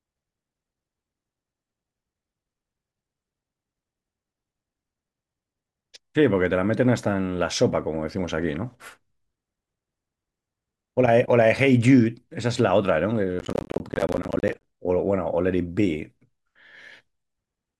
Sí, porque te la meten hasta en la sopa, como decimos aquí, ¿no? O la, de- o la de Hey Jude, esa es la otra, ¿no? Que Es otro top que la ponen, o, Le- o- bueno, o Let It Be.